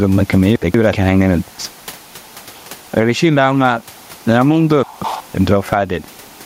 dun ebira te ke haŋire tigisig. Êriši lau ŋa ina mundur duro fahid.